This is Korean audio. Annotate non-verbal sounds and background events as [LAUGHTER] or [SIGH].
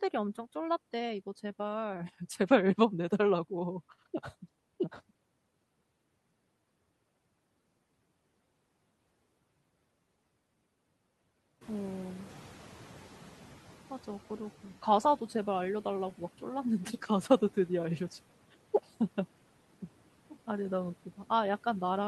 엄청 쫄랐대. 이거 제발, [LAUGHS] 제발 앨범 내달라고. 어, 맞아. 그러고 가사도 제발 알려달라고 막 쫄랐는데 [LAUGHS] 가사도 드디어 알려주고. 아니, 너무 웃기다. 아, 약간 나랑